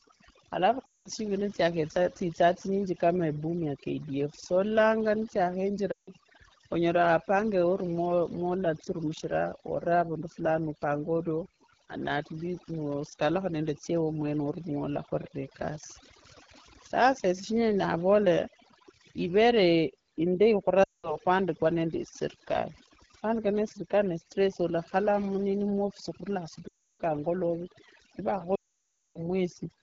alafu tsishirinji ni tsya khetsa t tsa tsinyinji kama boom ya kalf ni tsya khenjira onyela wa panga ewenawala tsirumishira ovee avundu fulani upange orioo naa atleast asikalekhe nende tsy wawo mwene khandikwa ni serikali kwandikwa ni serikali nli stresssi ulekhalaamuumwofisi khulura asubuhi angolova nivakhakhulip[a mwesi.